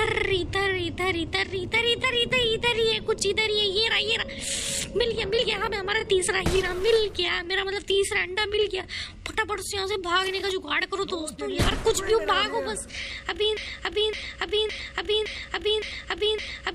इधर इधर इधर इधर इधर इधर इधर ये कुछ इधर ये ये रहा ये रहा मिल गया मिल गया हमें हाँ, हमारा तीसरा हीरा मिल गया मेरा मतलब तीसरा अंडा मिल गया फटाफट से यहाँ से भागने का जुगाड़ करो दोस्तों यार कुछ भी भागो बस अभी